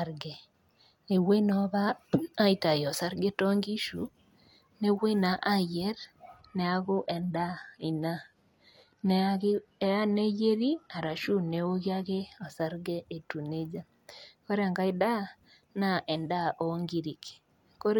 osarge, epuoi noopa aitayu osarge too nkishu nepuoi naa ayier, neaku naa endaa, neaku eyaa neyieri naa eidim neoki osarge itiu neija. Ore enkai daa naa endaa oo inkirik, ore